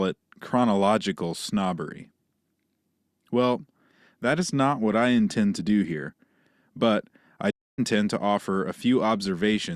it chronological snobbery. Well, that is not what I intend to do here, but I intend to offer a few observations